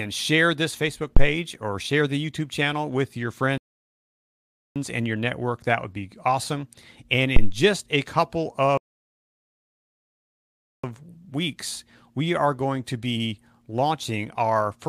and share this Facebook page or share the YouTube channel with your friends and your network, that would be awesome. And in just a couple of weeks, we are going to be launching our